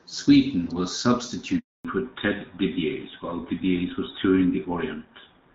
Sweetan was substituting for Ted Dibiase while Dibiase was touring the Orient.